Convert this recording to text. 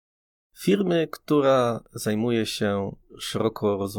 Firmy, która zajmuje się szeroko